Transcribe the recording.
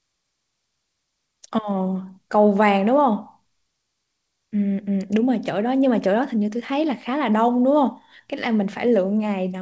Ờ, cầu vàng đúng không? Ừ, ừ, đúng rồi chỗ đó nhưng mà chỗ đó hình như tôi thấy là khá là đông đúng không? Cái là mình phải lựa ngày nào